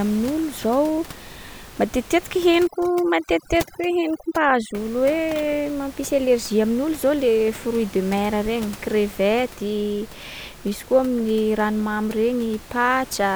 amin’olo zao, matetetiky henoko- matetetiky hoe henoko mpahazo olo hoe mampisy alerzia amin’olo zao le fruits de mer regny: crevette. misy koa amin’ny ranomamy regny: patsa